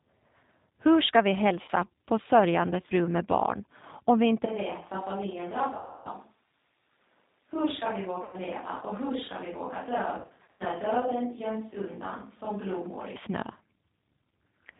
Hur ska vi hälsa på sörjande fru med barn om vi inte vet vad familjen drabbats av? Hur ska vi våga leva och hur ska vi våga dö när döden göms undan som blommor i snö?